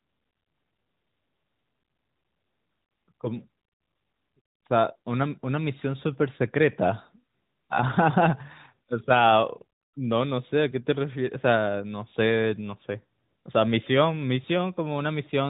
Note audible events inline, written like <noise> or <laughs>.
Como- O sea, una, una misión súper secreta. <laughs> Ajá. O sea, no, no sé, ¿a qué te refieres? O sea, no sé, no sé. O sea, misión, misión como una misión